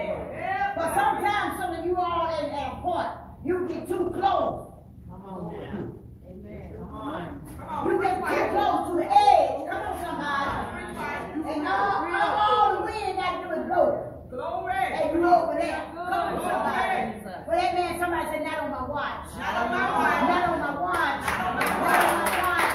Glory. They grew over there?